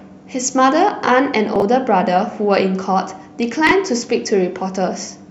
his mother aunt and older brother who were in court declined to speak to reporters